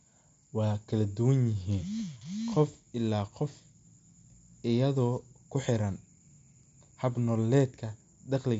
, wa kaladunyahin Qoof ila Qoof eyado kuxiran habnololetka daqhalika